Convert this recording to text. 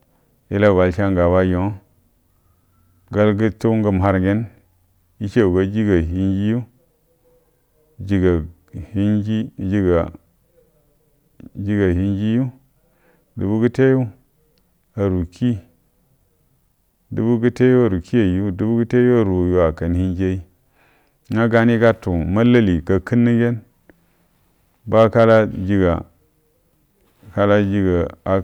ilaguw shangabai yo gol gutu ngə mharə ngenə ishaguga jiga hinji yu jiga hinji jiga jiga hinji dubu gəte yu aru kii dubu gəteyu aru kiyeyi ju dubu gəteyu aru yu akkanə hinji yeyi nga gani gatu mallali gakənnə ngenə ba kala jiga kala jiga akk